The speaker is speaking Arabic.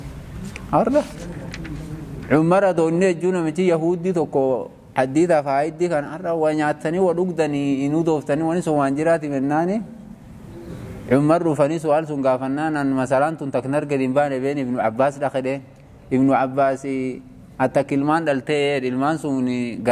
har'a cumara doonnee jechuun namichi yahuddii tokko. حديثا فايدي كان أرى ونياتني ودقدني إنودوفتني ونسو وانجراتي مناني عمر رفني سؤال سنقا فنانا مثلا تنتكنر قدين بان بين ابن عباس دخده ابن عباس أتكلمان دلتير المان سوني